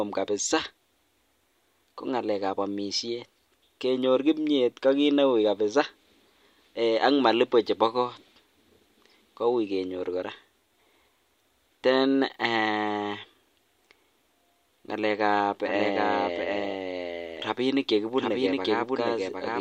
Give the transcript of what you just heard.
kabisa ko ngalek ap omisiet kenyor kimyet ko kiy neuy kabisa ak malipo chepo kot kouy kenyor korangalek ap rapinik chekipunei keba kap kazi